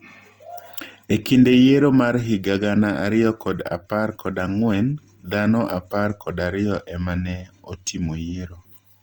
Ekinde yiero mar higa gana ariyo kod apar kod ang'wen, dhano apar kod ariyo ema ne otimo yiero.